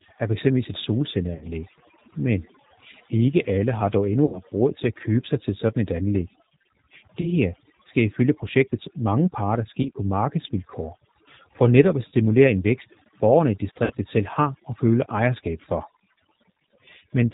af f.eks. et solcelleanlæg. Men ikke alle har dog endnu haft råd til at købe sig til sådan et anlæg. Det her skal ifølge projektets mange parter ske på markedsvilkår, for netop at stimulere en vækst, borgerne i distriktet selv har og føler ejerskab for. Men